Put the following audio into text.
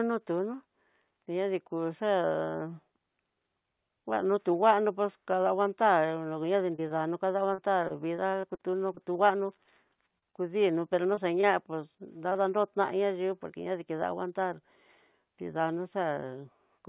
tunó, diani ku xa'a kauno tu nguano pus kadanguantar, nokeye nidanró, kanro nguantar vida kutuno kutunguano, kudiinró pero no xe ñaa'a pus nadanrotaña yu'ú por que ña ditida nguantar, nridanro xa'a